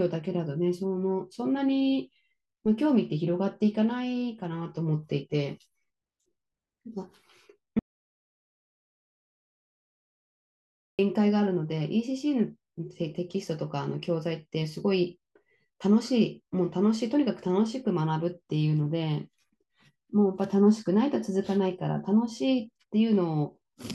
業だけだとね、その、そんなに、まあ、興味って広がっていかないかなと思っていて、まあう限界があるので、ECC のテテキストとかの教材ってすごい楽しい、もう楽しい、とにかく楽しく学ぶっていうので、もうやっぱ楽しくないと続かないから、楽しいっていうのを、